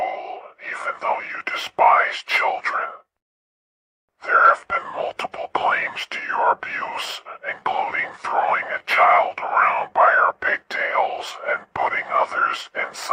school, even though you despise children. There have been multiple claims to your abuse,